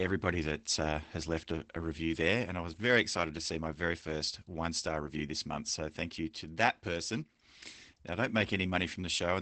everybody that uh, has left a, a, review there. And I was very excited to see my very first one star review this month, so thank you to that person. Now, I don't make any money from the show, and